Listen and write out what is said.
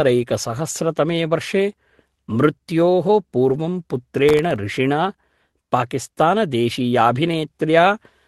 वर्षे मृत्योः पूर्वं पुत्रेण ऋषिणा, पाकिस्तानदेशीयाभिनेत्र्या